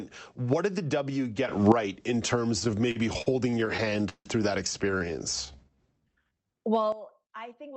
What did the W get right in terms of maybe holding your hand through that experience? Well, I think what they got right is that we